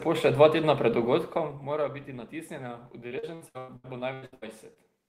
pošlje dva tedna pred dogodkom, morajo biti natisnjena, udeležencev naj bo največ dvajset.